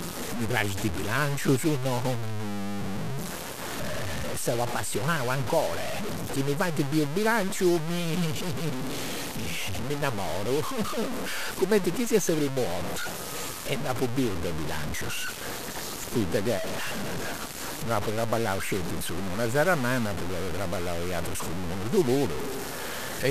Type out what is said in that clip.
Mi praxint i' bilancius, non, seu apassionau 'ncora, chi mi faint biri u' bilanciu mi m'innamoru. Cumenti chi siat sa primu 'orta. E nd'apu biu de bilancius, poita ca non apu traballau sceti in su comunu de Serramanna, apu traballau in aterus comunus puru e